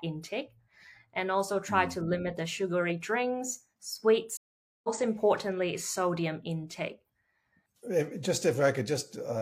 intake and also try to mm. limit the sugary drinks, sweets, most importantly, sodium intake. If, just if I could just